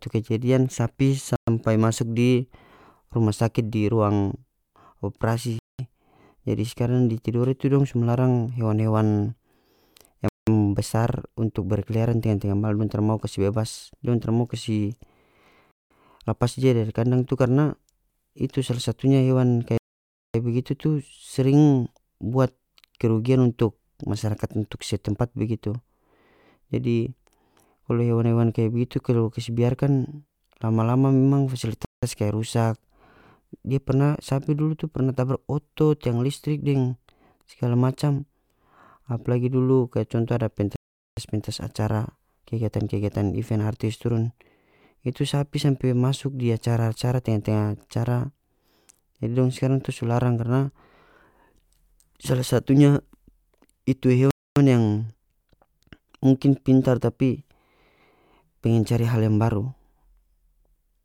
kejadian sapi sampai masuk di ruma sakit di ruang oprasi jadi skarang di tidore tu dong so melarang hewan-hewan yang besar untuk berkeliaran tenga-tenga malam dong taramau kasi bebas dong taramau kasi lapas dia dari kandang tu karna itu sala satunya hewan kaya begitu tu sering buat kerugian untuk masyarakat untuk setempat begitu jadi kalu hewan-hewan kaya begitu kalu kase biarkan lama-lama memang fasilitas kaya rusak dia perna sapi dulu tu perna tabrak oto tiang listrik deng segala macam apalagi dulu kaya conto ada pentas-pentas acara kegiatan-kegiatan event turun itu sapi sampe masuk di acara-acara tenga-tenga acara jadi dong skarang tu so larang karna sala satunya itu hewan yang mungkin pintar tapi pengin cari hal yang baru